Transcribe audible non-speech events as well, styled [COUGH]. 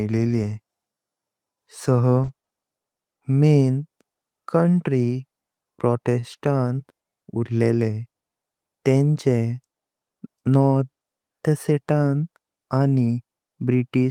मेळ्ळिलि। सहा मुख्य कोंट्री पासून [UNINTELLIGIBLE] उरलेलां तेंचें नोर्थेस्तान आनी ब्रिटिश